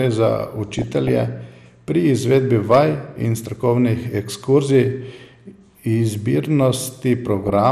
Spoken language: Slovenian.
za učitelje, pri izvedbi vaj in strokovnih ekskurzij, izbirnosti programov,